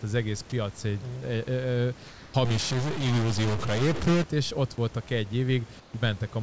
az egész piac egy, egy, egy, egy hamis illúziókra épült, és ott voltak -e egy évig, így mentek